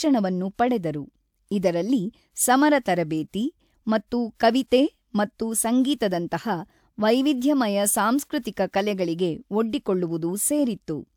ಶಿಕ್ಷಣವನ್ನು ಪಡೆದರು, ಇದರಲ್ಲಿ ಸಮರ ತರಬೇತಿ ಮತ್ತು ಕವಿತೆ ಮತ್ತು ಸಂಗೀತದಂತಹ ವೈವಿಧ್ಯಮಯ ಸಾಂಸ್ಕೃತಿಕ ಕಲೆಗಳಿಗೆ ಒಡ್ಡಿಕೊಳ್ಳುವುದು ಸೇರಿತ್ತು,